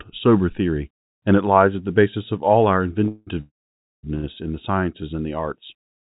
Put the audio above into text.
sober theory, and it lies at the basis of all our inventiveness in the sciences and the arts,